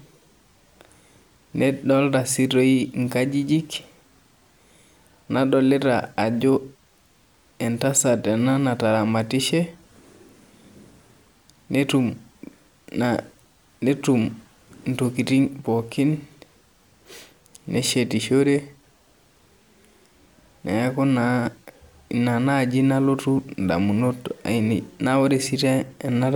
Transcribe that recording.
nadolta si nkajijik nadolta ajo entasat ena nataramatishe netum na ntokitin pookin neshetishore neaku ina nai nalotu ndamunot ainei na ore si